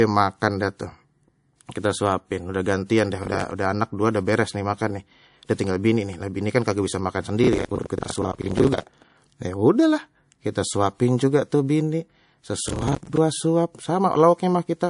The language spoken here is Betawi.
dia makan dia tuh kita suapin, udah gantian deh udah udah anak dua udah beres nih makan nih ya, tinggal bini ni lha bini kan kagak bisa makan sendiri ya kudu kita suapin juga, ya udahlah kita suapin juga tuh bini sesuap dua suap sama lauknya mah kita